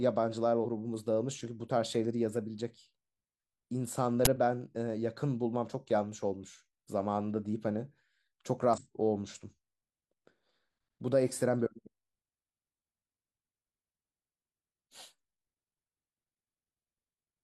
yabancılarla grubumuz dağılmış. Çünkü bu tarz şeyleri yazabilecek insanları ben e, yakın bulmam çok yanlış olmuş zamanında deyip hani çok rahatsız olmuştum. Bu da ekstrem bir...